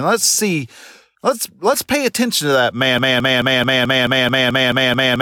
let's see let's let's pay attention to that man